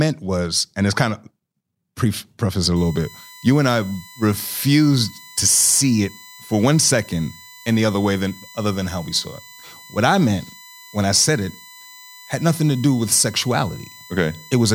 meant was and it's kind of pre- preface a little bit. You and I refused to see it for one second any other way than other than how we saw it. What I meant when I said it had nothing to do with sexuality. Okay. It was a